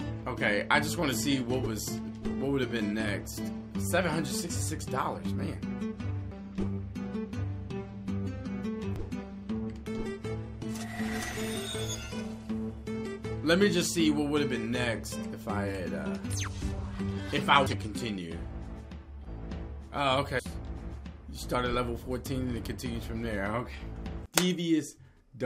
Okay, I just want to see what was what would have been next. Seven hundred sixty-six dollars, man. Let me just see what would have been next if I had uh, if I was to continue. Oh, okay. just, you started level 14 and it continues from there. Okay. Devious